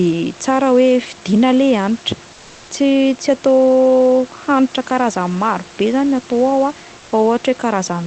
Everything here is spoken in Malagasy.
de tsara hoe fidiana le hanitra, tsy- tsy atao hanitra karazany marobezany no atao ao a, fa ohatra hoe karazany